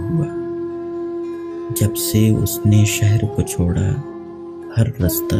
हुआ जब से उसने शहर को छोड़ा हर रास्ता